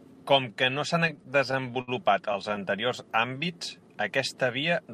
Com que no s'han desenvolupat els anteriors àmbits, aquesta via